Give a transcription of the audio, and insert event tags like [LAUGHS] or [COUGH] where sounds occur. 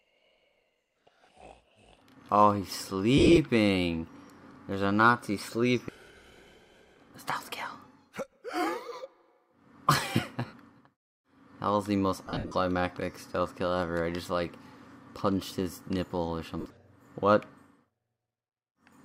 Oh, he's sleeping. There's a Nazi sleeping. Stealth kill. [LAUGHS] that was the most unclimactic stealth kill ever. I just like punched his nipple or something. What?